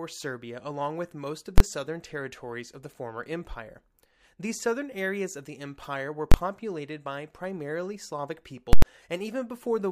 Serbia along with most of the southern territories of the former empire. These southern areas of the empire were populated by primarily Slavic people, and even before the